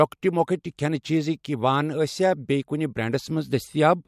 لۄکٕٹؠ مۄکٕٹؠ کھٮ۪نہٕ چیٖزٕکؠ وان آسیا بییٚہِ کُنہِ بریٚنڑَس مَنٛز دٔستِیاب؟